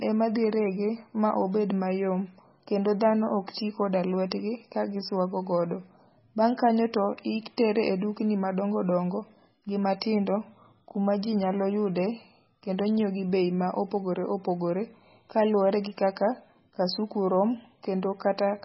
ema dhi rege ma obed mayom. Kendo dhano ok ti koda lwetgi ka giswago godo. Bang' kanyo to itere e dukni madongo dongo gi matindo, kuma ji nyalo yude kendo nyiewo gi bei ma opogore opogore. Ka luwore gi kaka kasuku rom, kendo kata